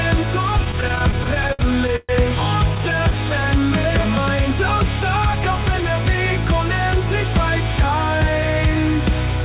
sind unzertrennlich. Gemeinsam stark, auch wenn der Weg unendlich weit scheint.